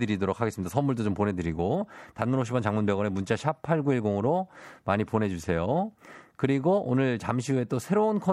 드리도록 하겠습니다. 선물도 좀 보내드리고 단문 50원 장문병원에 문자 샵 8910으로 많이 보내주세요. 그리고 오늘 잠시 후에 또 새로운